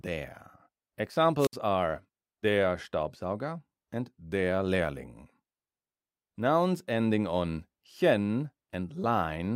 der. Examples are der Staubsauger and der Lehrling. Nouns ending on chen and lein